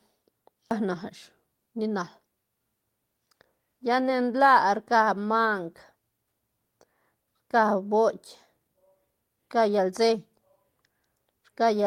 na ish ni nal lla ni nla rca mang, rca boit, rca llalseñ, rca